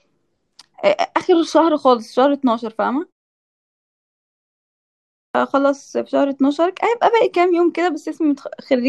آه آخر الشهر خالص شهر اتناشر فاهمة فأخلص في شهر اتناشر هيبقى باقي كام يوم كده بس اسمي متخ- خريجة